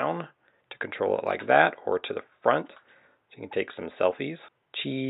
down to control it like that or to the front. So you can take some selfies.